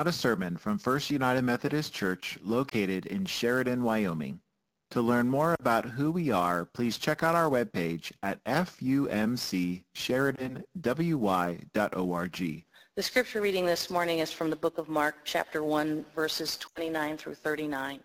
a sermon from First United Methodist Church located in Sheridan, Wyoming. To learn more about who we are, please check out our webpage at fumcsheridanwy.org. The scripture reading this morning is from the book of Mark, chapter 1, verses 29 through 39.